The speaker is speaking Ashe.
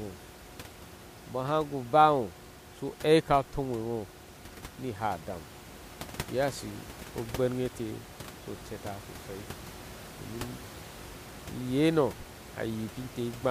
ba haku baŋo su aika otom eŋo ni ihadam. iye ashi ogbege teh sho ohets sosai domin iyeno ayinteh igbam